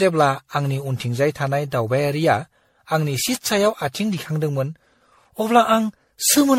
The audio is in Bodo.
जेब्ला आंनि उनथिंजाय थानाय दावबायारिया आंनि सिट सायाव आथिं दिखांदोंमोन, अब्ला आं